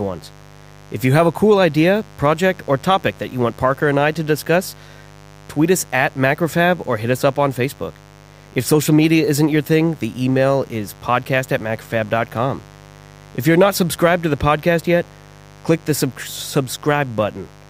ones. If you have a cool idea, project, or topic that you want Parker and I to discuss, tweet us at MacroFab or hit us up on Facebook. If social media isn't your thing, the email is podcast at macrofab.com. If you're not subscribed to the podcast yet, click the sub- subscribe button.